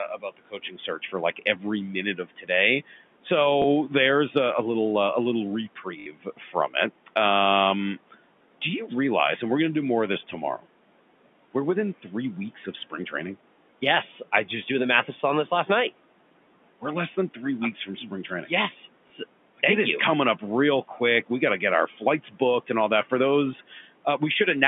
about the coaching search for like every minute of today, so there's a, a little uh, a little reprieve from it. Um, do you realize? And we're going to do more of this tomorrow. We're within three weeks of spring training. Yes, I just do the math on this last night. We're less than three weeks from uh, spring training. Yes. So- Thank it is you. coming up real quick. We got to get our flights booked and all that. For those, uh, we should